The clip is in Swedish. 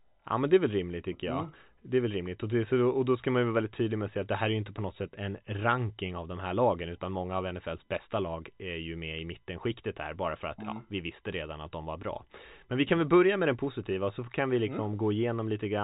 Ja men det är väl rimligt tycker jag. Mm. Det är väl rimligt och, det, då, och då ska man ju vara väldigt tydlig med att säga att det här är ju inte på något sätt en ranking av de här lagen utan många av NFLs bästa lag är ju med i mittenskiktet här bara för att mm. ja, vi visste redan att de var bra. Men vi kan väl börja med den positiva så kan vi liksom mm. gå igenom lite grann